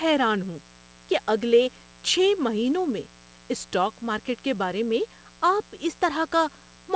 حیران ہوں کہ اگلے چھ مہینوں میں اسٹاک مارکیٹ کے بارے میں آپ اس طرح کا